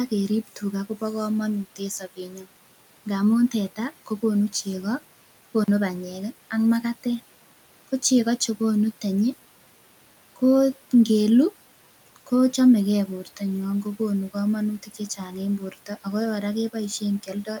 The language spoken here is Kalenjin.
kerib tukaa kobokomonut en sobenyon ng'amun teta kokonu chekoo, konu banyek ak makatet, ko cheko chekonu tanyi ko ng'elu kochomeke bortanyon kokonu komonutik chechang en borto ak ko kora keboishon kioldo